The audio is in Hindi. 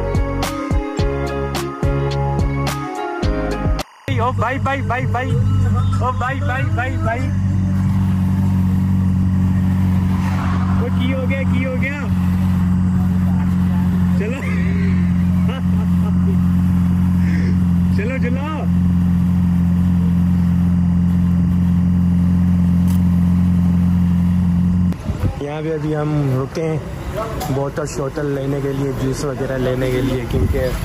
ओ भाई भाई भाई भाई ओ भाई भाई भाई भाई वो की हो गया की हो गया चलो चलो चलो यहाँ भी अभी हम रुके हैं बोतल शोतल लेने के लिए जूस वगैरह लेने के लिए क्योंकि